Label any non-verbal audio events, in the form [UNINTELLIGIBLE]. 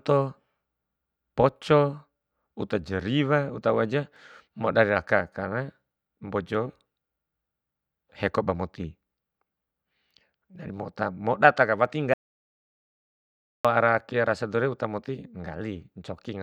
poco, uta jariwa, uta ou aja, moda diraka karena mbojo heko ba moti [UNINTELLIGIBLE] mboda ta aka wati nggalin ara ake aka rasa doure, uta moti nggali, ncoki